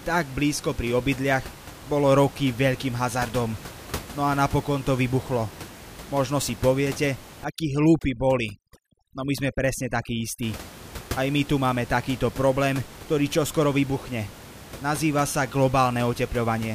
tak blízko pri obydliach bolo roky veľkým hazardom. No a napokon to vybuchlo. Možno si poviete, akí hlúpi boli. No my sme presne takí istí. Aj my tu máme takýto problém, ktorý čoskoro vybuchne. Nazýva sa globálne oteplovanie.